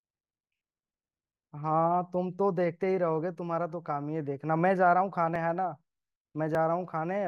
हाँ तुम तो देखते ही रहोगे तुम्हारा तो काम ही है देखना मैं जा रहा हूँ खाने है ना मैं जा रहा हूँ खाने